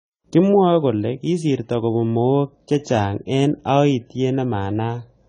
Kimwoe kole kisirto kobun mook chechang eng aityet nemanaak